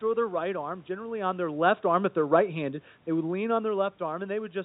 or their right arm, generally on their left arm if they're right handed. They would lean on their left arm and they would just